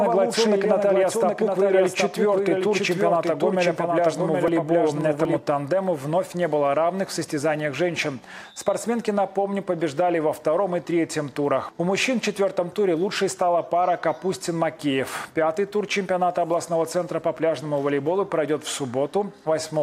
лучшая Елена Глотенок и Наталья Остапук выиграли четвертый тур чемпионата Гомеля по пляжному волейболу. Этому тандему вновь не было равных в состязаниях женщин. Спортсменки, напомню, побеждали во втором и третьем турах. У мужчин в четвертом туре лучшей стала пара Капустин-Макеев. Пятый тур чемпионата областного центра по пляжному волейболу пройдет в субботу, 8